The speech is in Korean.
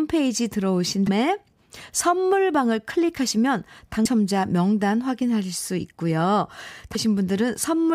홈페이지 들어오신 다음에 선물방을 클릭하시면 당첨자 명단 확인하실 수 있고요. 당첨되신 분들은 선물